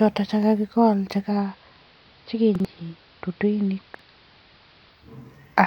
choto chekakikol cheka, che kinyi duduinik